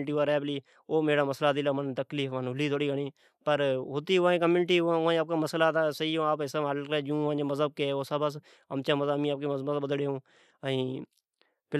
اوا جا مصلا ھتا اوین ھل آپکی طریقی سہ ھل کرلا جون اوین جا مذھب کے ایون۔